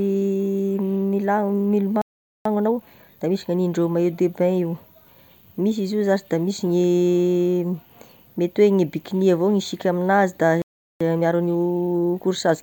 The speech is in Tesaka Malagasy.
milagno milomagno anao da misy gnanindreo maillot de bain io, misy izy io zashy da misy gne mety hoe gne bikini avao gny siky amignazy maharo anazy de miaro an'io corsage